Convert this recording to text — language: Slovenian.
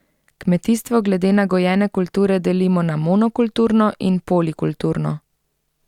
Kmetijstvo glede na gojene kulture delimo na monokulturno in polikulturno.